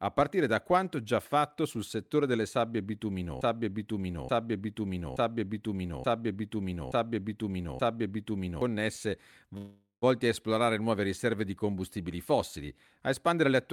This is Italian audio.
a partire da quanto già fatto sul settore delle sabbie bituminose. connesse volti a esplorare nuove riserve di combustibili fossili, a espandere le attuali